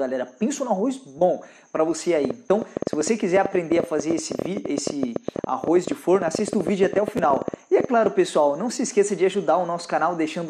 galera. Pensa no arroz bom para você aí. Então, se você quiser aprender a fazer esse, esse arroz de forno, assista o vídeo até o final. E é claro, pessoal, não se esqueça de ajudar o nosso canal deixando